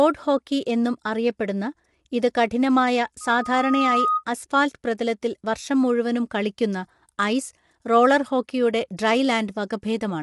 Road hockey എന്നും അറിയപ്പെടുന്ന ഇത് കഠിനമായ, സാധാരണയായി അസ്ഫാൽറ്റ് പ്രതലത്തിൽ വർഷം മുഴുവനും കളിക്കുന്ന ഐസ്, റോളർ ഹോക്കിയുടെ ഡ്രൈ ലാൻഡ് വകഭേദമാണ്.